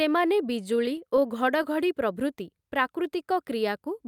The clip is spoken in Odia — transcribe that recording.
ସେମାନେ ବିଜୁଳି ଓ ଘଡ଼ଘଡ଼ି ପ୍ରଭୃତି ପ୍ରାକୃତିକ କ୍ରିୟାକୁ